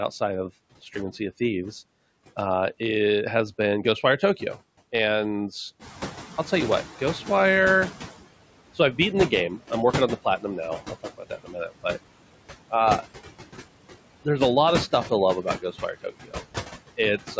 outside of Stream and Sea of Thieves, uh, it has been Ghostwire Tokyo, and I'll tell you what, Ghostwire so I've beaten the game. I'm working on the platinum now. I'll talk about that in a minute. But uh, there's a lot of stuff to love about Ghostwire Tokyo. Its